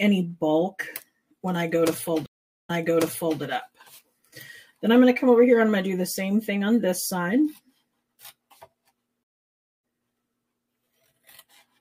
any bulk when I go to fold it up. Then I'm going to come over here. I'm going to do the same thing on this side.